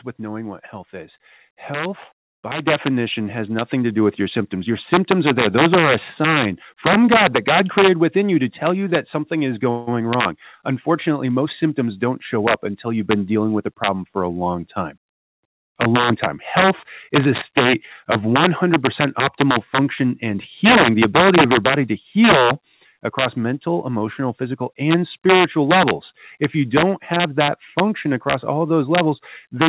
with knowing what health is health by definition has nothing to do with your symptoms. Your symptoms are there. Those are a sign from God that God created within you to tell you that something is going wrong. Unfortunately, most symptoms don't show up until you've been dealing with a problem for a long time. A long time. Health is a state of 100% optimal function and healing, the ability of your body to heal across mental, emotional, physical, and spiritual levels. If you don't have that function across all those levels, then